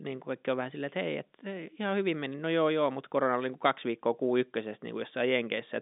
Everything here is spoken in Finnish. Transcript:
niin kuin kaikki on vähän silleen, että hei, et, hei, ihan hyvin meni, no joo joo, mutta korona oli niin kuin kaksi viikkoa Q1 niin kuin jossain Jenkeissä,